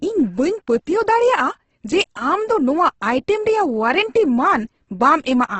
ᱤᱧ ᱵᱟᱹᱧ ᱯᱟᱹᱛᱭᱟᱹᱣ ᱫᱟᱲᱮᱭᱟᱜᱼᱟ ᱡᱮ ᱟᱢᱫᱚ ᱱᱚᱣᱟ ᱟᱭᱴᱮᱢ ᱨᱮᱭᱟᱜ ᱳᱣᱟᱨᱮᱱᱴᱤ ᱢᱟᱹᱱ ᱵᱟᱢ ᱮᱢᱟᱜᱼᱟ